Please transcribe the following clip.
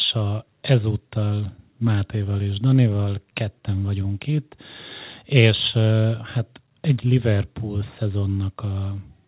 ezúttal Mátéval és Danival, ketten vagyunk itt, és hát egy Liverpool szezonnak a